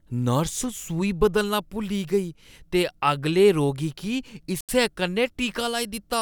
Nurse सूई बदलना भुल्ली गेई ते अगले रोगी गी इस्सै कन्नै टीका लाई दित्ता।